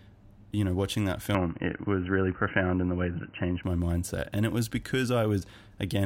you know, watching that film, it was really profound in the way that it changed my mindset, and it was because I was again